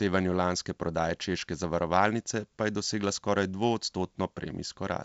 upoštevanju lanske prodaje češke zavarovalnice pa je dosegla skoraj dvoodstotno premijsko